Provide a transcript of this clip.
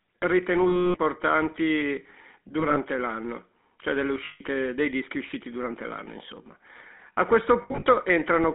ritenute importanti durante l'anno, cioè delle uscite, dei dischi usciti durante l'anno, insomma. A questo punto entrano